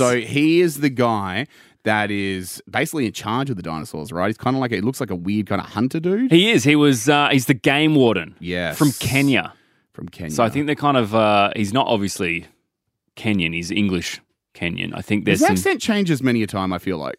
So he is the guy that is basically in charge of the dinosaurs, right? He's kind of like he looks like a weird kind of hunter dude. He is. He was. Uh, he's the game warden. Yeah, from Kenya. From Kenya. So I think they're kind of. Uh, he's not obviously Kenyan. He's English Kenyan. I think there's His some, accent changes many a time. I feel like